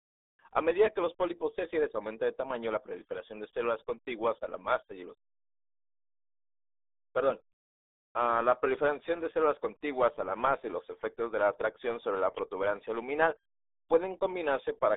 A medida que los pólipos sésiles aumenta de tamaño, la proliferación de células contiguas a la masa y los... Perdón. la proliferación de células contiguas a la masa y los efectos de la atracción sobre la protuberancia luminal pueden combinarse para